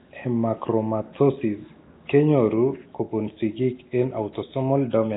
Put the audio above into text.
Hemachromatosis ke nyoru kobun sigik en autosomal dominant